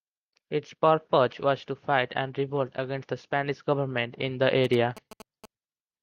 Its purpose was to fight and revolt against the Spanish Government in the area.